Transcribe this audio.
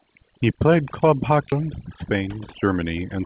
He played club hockey England, Spain, Germany and